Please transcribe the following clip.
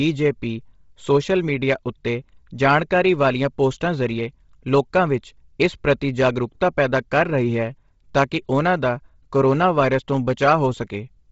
BJP social media ਉੱਤੇ ਜਾਣਕਾਰੀ ਵਾਲੀਆਂ ਪੋਸਟਾਂ ਜ਼ਰੀਏ ਲੋਕਾਂ ਵਿੱਚ ਇਸ ਪ੍ਰਤੀ ਜਾਗਰੂਕਤਾ ਪੈਦਾ ਕਰ ਰਹੀ ਹੈ ਤਾਕੀ ਉਨ੍ਹਾਂ ਦਾ ਕੋਰੋਨਾਵਾਇਰਸ ਤੋਂ ਬਚਾਅ ਹੋ ਸਕੇ।